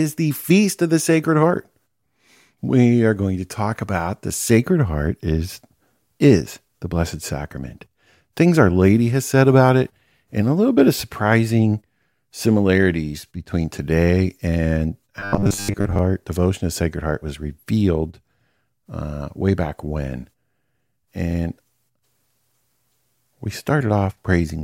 is the Feast of the Sacred Heart. We are going to talk about the Sacred Heart is is the Blessed Sacrament. Things Our Lady has said about it, and a little bit of surprising similarities between today and how the Sacred Heart devotion to Sacred Heart was revealed uh, way back when. And we started off praising